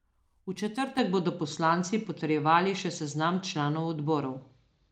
V četrtek bodo poslanci potrjevali še seznam članov odborov.